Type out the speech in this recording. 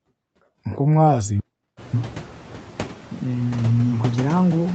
nk'omwazyo, ninkugira ngu